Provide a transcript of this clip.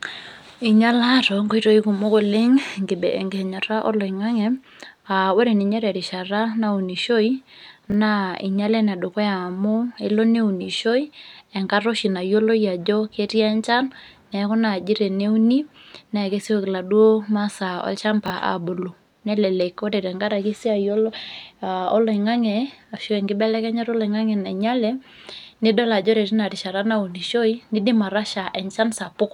Einyialaa tonkoitoi kumok oleng enkibe enkihenyata oloing'ang'e uh ore ninye terishata naunishoi naa einyiala enedukuya amu elo neunishoi enkata oshi nayioloi ajo ketii enchan neaku naaji teneuni nekesioki iladuo masaa olchamba abulu nelelek ore tenkarake esiai olo oloing'ang'e ashu enkibelekenyata oloing'ang'e nainyiale nidol ajo ore tina rishata naunishoi nidim atasha enchan sapuk